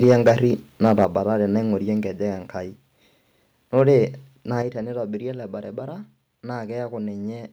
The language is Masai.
ketii engarii natabare tene aing'orie enkejek enkai, naaa ore nai teneitobiri ale bairibara naa keaku ninye